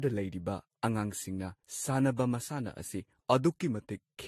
ꯂꯩꯔꯤꯕ ꯑꯉꯥꯡꯁꯤꯡꯅ ꯁꯥꯟꯅꯕ ꯃꯁꯥꯟꯅ ꯑꯁꯤ ꯑꯗꯨꯛꯀꯤ ꯃꯇꯤꯛ